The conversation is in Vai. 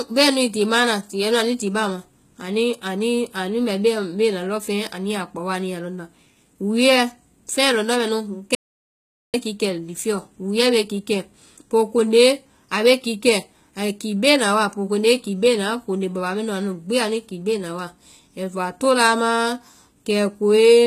tiɛɛ nu anuĩ ti baãma, anu bɛ beena lɔŋfeŋɛ anu ya a kpao wa anu ya a lɔŋnda. Wúuɛ feŋɛ lɔndɔ́ mɛ nu, bee kikɛ lifiɔ, wúuɛ be kikɛ, pookonde, a be kikɛ, ai kii bee na wa, pookonde i kii bee na, konde baba mɛ nunu ai ki bee na wa, ai va tólaa ma, kɛkoe,